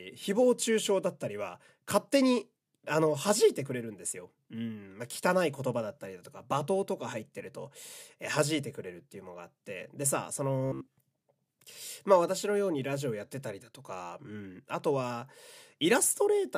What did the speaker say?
誹謗中傷だったりは、勝手にあの、弾いてくれるんですよ。うん。まあ、汚い言葉だったりだとか、罵倒とか入ってると、え、弾いてくれるっていうのがあって。でさ、その、まあ私のようにラジオやってたりだとか、うん、あとはイラストレータ